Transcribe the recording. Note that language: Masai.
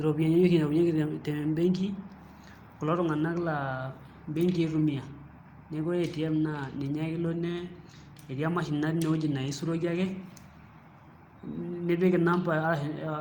iropiyiani oshi itaunyieki te mbenki kulo tung'anak laa mbenkii itumiaa, neeku ATM ninye ake ilo etii emashini natii inewueji naa aisuroki ake nipik namba ashu